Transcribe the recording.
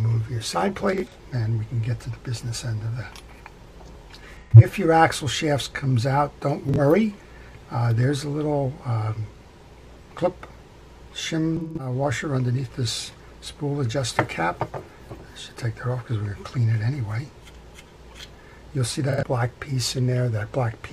remove your side plate and we can get to the business end of that. If your axle shaft comes out, don't worry. Uh, there's a little um, clip shim uh, washer underneath this spool adjuster cap. I should take that off because we're going to clean it anyway. You'll see that black piece in there. That black